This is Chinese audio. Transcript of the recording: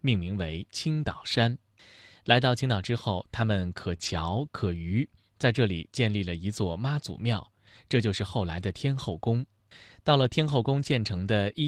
命名为青岛山。来到青岛之后，他们可桥可渔，在这里建立了一座妈祖庙，这就是后来的天后宫。到了天后宫建成的一